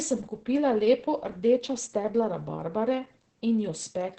sem kupila lepo rdeča stebla rabarbare in jo spekla